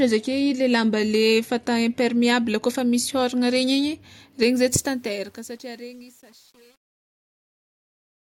zao ake i le lamba le fatao impermeable kôfa misy ôragna regny igny regny zao tsy tanteraka satria regny sachet sady tsilegny tsy aiko,